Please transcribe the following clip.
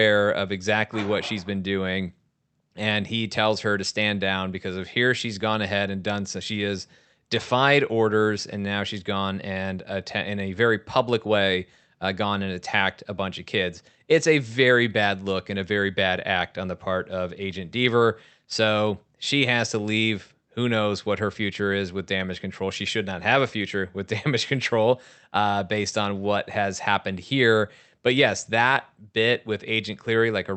aware of exactly what she's been doing, and he tells her to stand down because of here she's gone ahead and done so. She is defied orders, and now she's gone and atta- in a very public way uh, gone and attacked a bunch of kids. It's a very bad look and a very bad act on the part of Agent Deever. So she has to leave. Who knows what her future is with damage control? She should not have a future with damage control uh, based on what has happened here. But yes, that bit with Agent Cleary, like